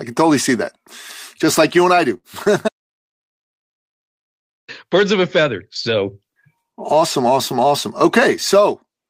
I can totally see that. Just like you and I do. Birds of a feather. So awesome, awesome, awesome. Okay, so